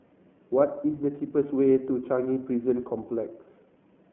what is the cheapest way to Changi Prison Complex